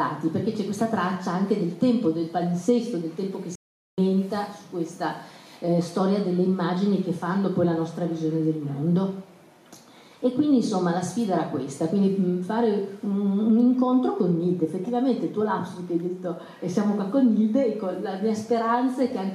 perché c'è questa traccia anche del tempo, del palinsesto, del tempo che si sedimenta su questa eh, storia delle immagini che fanno poi la nostra visione del mondo. E quindi insomma la sfida era questa, quindi mm, fare un, un incontro con Nilde, effettivamente il tuo lapsus che hai detto e siamo qua con Nilde e con la mia speranza è che anche